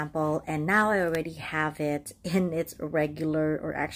sample and now I already have it in its regular or actually